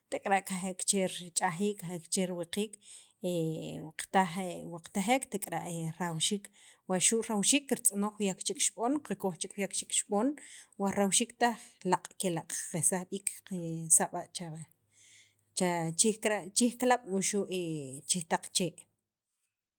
tek'ara' qajek che rich'ajiik, qajek che riwiqiik, wuqtaj wuqtajek tek'ara' rajawxiik, waxu' rajawxiik kirtz'onoj juyak chek xib'on qakoj chek juyak chek xib'on, o rajawxiik taj laaq' kela' qalsaj b'iik qe qasab'a' cha chi riij kalaab' wuxu' chiriij taq chee'.